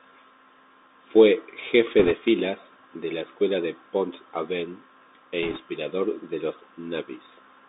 Fue "Jefe de filas" de la Escuela de Pont-Aven e inspirador de los Nabis.